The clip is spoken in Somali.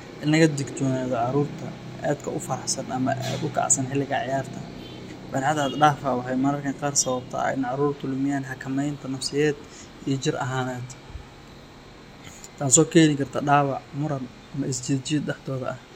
in laga digtoonaado carruurta aadka u faraxsan ama aad u kacsan xilliga ciyaarta. Farxad xad dhaaf ah waxay mararka qaar sababtaa in carruurtu lumiyaan xakameynta nafsiyeed iyo jir ahaaneed, taasoo keeni karta dhaawac, muran ama is jiid jiid dhexdooda ah.